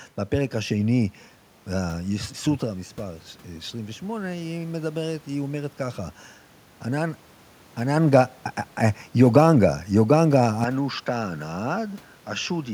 בפרק השני, סוטרה מספר 28, היא מדברת, היא אומרת ככה, ענן, עננגה, יוגנגה, יוגנגה אנושטענד, אשודי